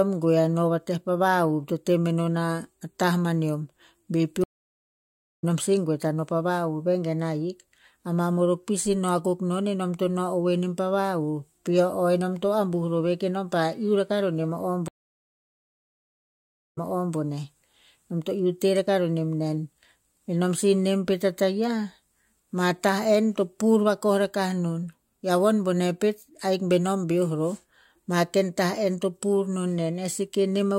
Keom gue a no vateh pa va'huv to temenon a tah manium, bi piuk nom si gue ta no pa va'huv. Vengen ahik ama morok pi si no akuk non enom to no ovoe nem pa va'huv. Pi o- o enom to ambuh roveh kenom pa iuh rakah ro nem o- o boneh, nom to iuh teh rakar roh nen. Enom si nem pet a taia, ma tah enn to pur vakauh rakah non i a von boneh ahik benom beoh roh. Ma ken tah enn to pur non nen, e seke nem